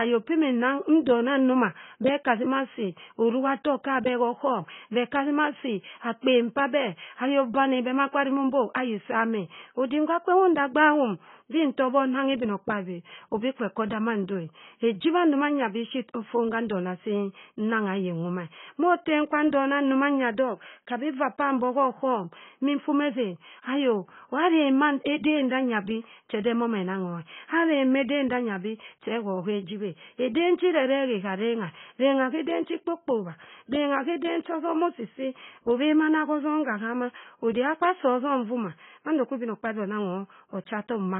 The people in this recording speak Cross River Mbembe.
ayok ọ'imin nnang ndona nnoma beh kha ssima assi oruka tok kha abe gha aghọm. Beh kha asima asii akpen p'abe. Ayok bani beh ma kwa rimum mbi o, ayi sam e. Odik ngwa kwa ewundo agbaghum bii ntobok nnangha ibinokpabi abi kwe okho oda mando e. Ejibha ndoma bishit eben gha ndoma sii nnangha ayi nwoma e. Mo etem kwa ndona jo manya dok kha bii vaa pam bo khe oghọm. min ofuma essen ayọ wa aveng ma eden da eden danya bii ohedo emom enangho eh. Areng ma eden danya bii che kho ghe ejibhe eden ohi irrerehi kha rengha e. Rengha khe eden ohi ikpokpobha, rengha khe eden ohi ikpokpe bha, rengha khe eden cha osom osisi abhemana kho osom ghahama. Odema nwa kwa sii obom nvoma, mando kwu ibinokpabi anangha ochatok moma